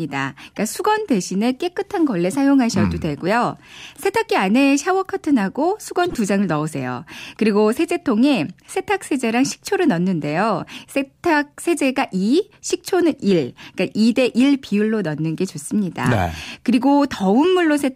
장입니다. 그러니까 수건 대신에 깨끗한 걸레 사용하셔도 음. 되고요. 세탁기 안에 샤워 커튼하고 수건 두 장을 넣으세요. 그리고 세제통에 세탁세제랑 식초를 넣는데요. 세탁세제가 2, 식초는 1. 그러니까 2대 1 비율로 넣는 게 좋습니다. 네. 그리고 더운 물로